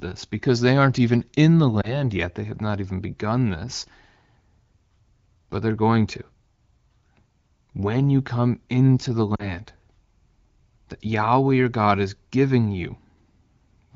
this because they aren't even in the land yet. They have not even begun this. But they're going to. When you come into the land that Yahweh your God is giving you,